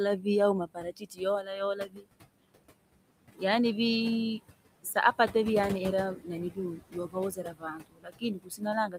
vii au maparachichi yoleyola vii, yaani vii saapate vii yaani ila naniluu, yavowuzira vantu, lakini kusina langa kira